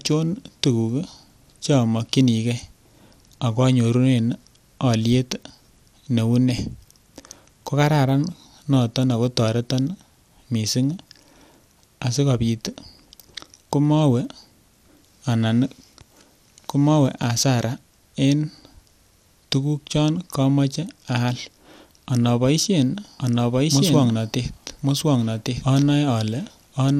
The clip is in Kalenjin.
achon tuguk cheamokyinigee ako anyorunen alyet neu nee kokararan noto akotoreton missing asikobit komowee anan ii komowee hasara en tuguk chon komoche aal anoboisien muswoknotet anoe alee